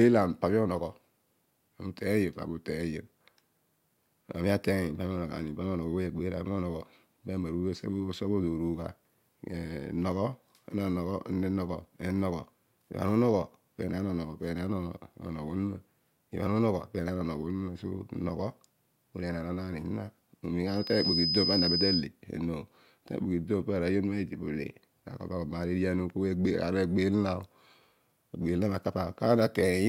zami paami onogho. ami uteiyio pami uteiyio. Ami ateiy pami onogho. ooy agbeel zami pami ouogho. po amarugh lo urup pose orugh gha. enogho ibha ana unogho penaan onogho onuma. Nogho penaan onoghoni onuma. ibha ana uteiy ikpoki dodon pana benaan tale noi aroiy onuma idi mole edian o po oiyo aar lagbeel zina o agbeel zina ma kapa kana ateiy